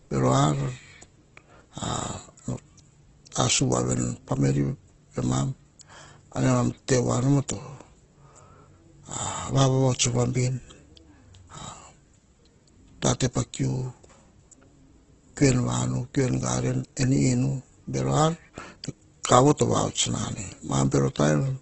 Ka tasu voa veni veni pemam te vono ma ko vaots nane pa tsaiko ama kiu bero ar ne tasu voa veni veni pemam pa ne mam te woa noma pa vavaots woa veni. Tate pa kiu kiu ama kiu en vau en inu bero ar kiu en vanu en inu noro ar kaovo to vaots na ne ma bero